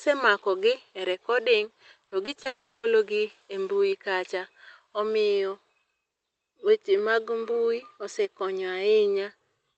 gisemakogi e recording to gichak gibologi ei mbui kacha, omiyo weche mag mbui osekonyo ahinya